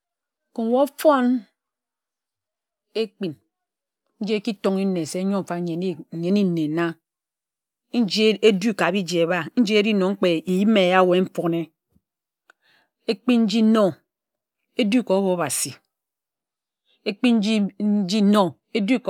Kén weh ofon ekpin nji eki tōnghe nne se ńyor mfa nyen nne na nji edu ka biji ebha nji nnon kpe eyim eya ye mfone. Ekpin nji edu ka obo obhasi ekpin nji nno edu ka